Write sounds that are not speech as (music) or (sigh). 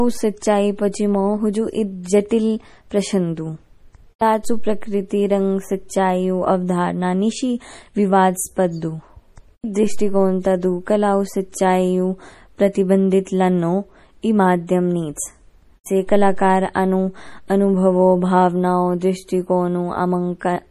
ऊ सच्चाई पोचइमो हुजु ईद जटिल प्रश्न दू। कला चू प्रकृति रंग सच्चाई ऊ अवधारणा निशि विवादसपद दू। दृष्टिकोण ता दू, कला ऊ सच्चाई ऊ प्रतिबंधित लान्नो ई माध्यम नीच। चेई कलाकार आनु अनिभावो, भावनाओ, दृच्टिकोण ऊ (unintelligible)